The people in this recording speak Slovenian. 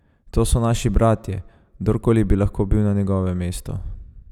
To so naši bratje, kdorkoli bi lahko bil na njegovem mestu!